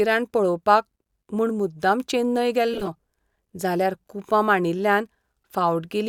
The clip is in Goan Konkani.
पळोवपाक म्हूण मुद्दाम चेन्नय गेल्लों, जाल्यार कुपां मांडिल्ल्यान फावट गेली